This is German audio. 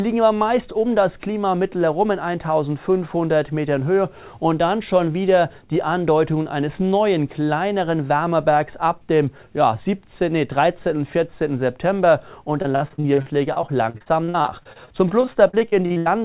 liegen aber meist um das Klimamittel herum in 1500 Metern Höhe und dann schon wieder die Andeutungen eines neuen, kleineren Wärmebergs ab dem ja, 17, nee, 13. 14. September und dann lassen Niederschläge auch langsam nach. Zum Schluss der Blick in die